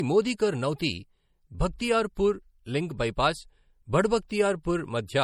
Modi Karnauti Bakhtiyarpur link bypass, Barh Bakhtiyarpur మధ్య